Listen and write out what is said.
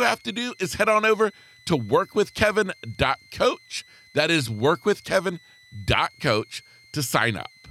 have to do is head on over to workwithkevin.coach. That is workwithkevin.coach to sign up.